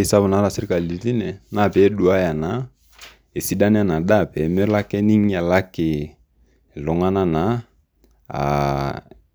sapuk naasita sirkali naa pee eduaya naa esidano endaa pee melo ake ninyialaki iltung'anak naa